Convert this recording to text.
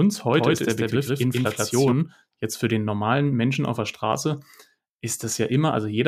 uns heute ist der Begriff Inflation jetzt für den normalen Menschen auf der Straße ist das ja immer, also jeder